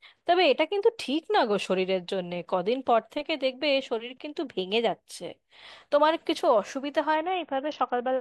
তবে এটা কিন্তু ঠিক না গো শরীরের জন্যে কদিন পর থেকে দেখবে শরীর কিন্তু ভেঙে যাচ্ছে তোমার কিছু অসুবিধা হয় না এইভাবে সকালবেলা